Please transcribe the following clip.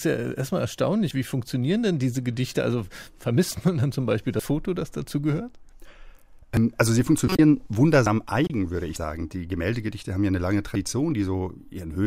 ja erstmal erstaunlich. Wie funktionieren denn diese Gedichte? Also vermisst man dann zum Beispiel das Foto, das dazu gehört? Ähm, also sie funktionieren wundersam eigen, würde ich sagen. Die Gemäldegedichte haben ja eine lange Tradition, die so ihren